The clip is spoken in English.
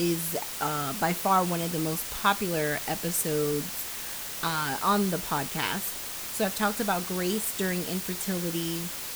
is uh, by far one of the most popular episodes uh, on the podcast. So I've talked about grace during infertility,